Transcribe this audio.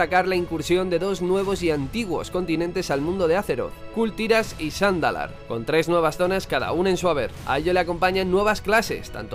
destacar la incursión de dos nuevos y antiguos continentes al mundo de Azeroth, Tiras y Sandalar con tres nuevas zonas cada una en su haber. A ello le acompañan nuevas clases, tanto